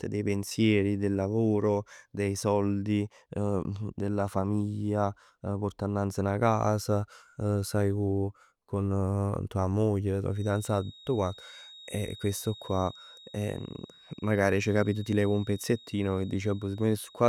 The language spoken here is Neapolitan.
dei pensieri, del lavoro, dei soldi, della famiglia. Puort annanz 'na casa, saje 'o cu tua moglie, la tua fidanzata, tutt quant. E questo qua ceh magari tu ti levi un pezzettino che tu dici vabbè io qua